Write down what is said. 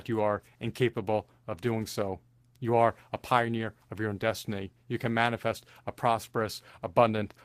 you are incapable of doing so. You are a pioneer of your own destiny. You can manifest a prosperous, abundant,